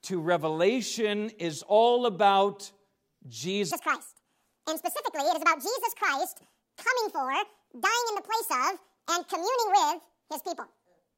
to Revelation is all about Jesus Christ. And specifically, it is about Jesus Christ coming for, dying in the place of, and communing with his people.